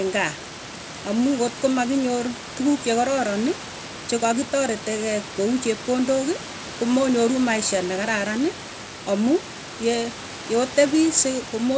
engaa, amuu ngotko makinyor tukuk chekararoni chekakitoretekei kou chepkondoki komonyoruu maisha nekararani amuu ye yotepii, si